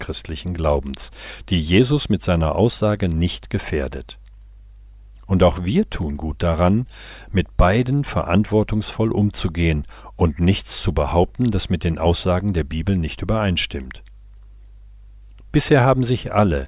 christlichen Glaubens, die Jesus mit seiner Aussage nicht gefährdet. Und auch wir tun gut daran, mit beiden verantwortungsvoll umzugehen und nichts zu behaupten, das mit den Aussagen der Bibel nicht übereinstimmt. Bisher haben sich alle,